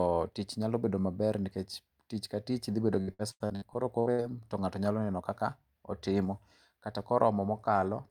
tich nyalo bedo maber nikech tich ka tich dhi bedo gi pesane. Koro korem to ng'ato nyalo neno kaka otimo. Kata koromo mokalo